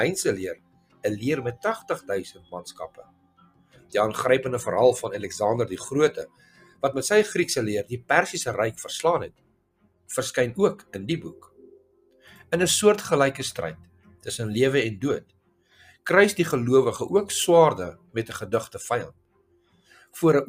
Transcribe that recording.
Romeinse leer, 'n leer met 80000 manskappe die aangrypende verhaal van Alexander die Grote wat met sy Griekse leer die Persiese ryk verslaan het, verskyn ook in die boek. In 'n soort gelyke stryd tussen lewe en dood, kruis die gelowige ook swaarde met 'n gedigte vyand. Voor 'n